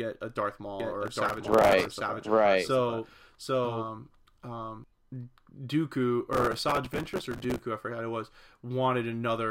get a darth maul or savage right. and stuff like that so um Dooku or Asajj Ventress or Dooku, I forgot it was, wanted another